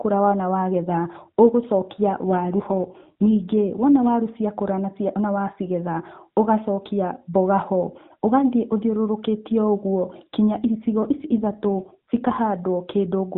na wagetha, ũgũcokia waru ho. Ningĩ wona waru cia kũra na cia na wacigetha ũgacokia mboga ho. Ũgathiĩ uthiũrũrũkĩtie oũguo, kinya icigo ici ithatũ cikahaandwo kĩndũ